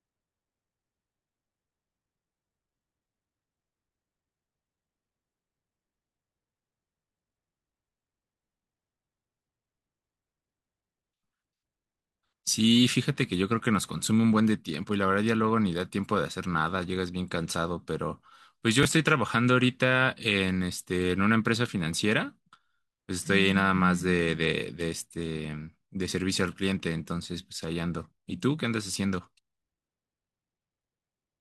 Sí, fíjate que yo creo que nos consume un buen de tiempo y la verdad ya luego ni da tiempo de hacer nada, llegas bien cansado, pero pues yo estoy trabajando ahorita en este en una empresa financiera. Pues estoy ahí nada más de, de, de este, de servicio al cliente, entonces pues ahí ando. ¿Y tú qué andas haciendo?